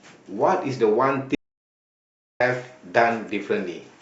what is the one thing have done differently